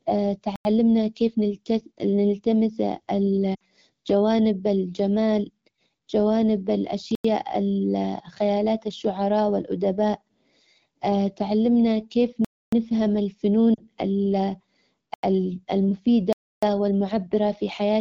تعلمنا كيف نلتمس الجوانب الجمال. جوانب الاشياء ال خيالات الشعراء والادباء تعلمنا كيف نفهم الفنون المفيدة والمعبرة في حياتنا